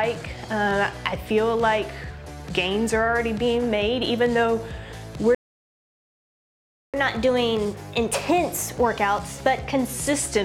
bike. Uh, I feel like gains are already being made, even though we're not doing intense workouts, but consistent